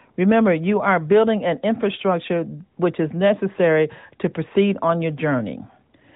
Remember, you are building an infrastructure which is necessary to proceed on your journey.